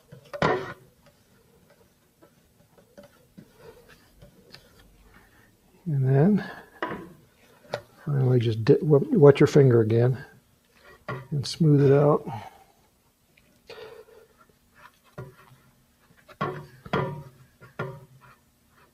me just wet your finger again and smooth it out.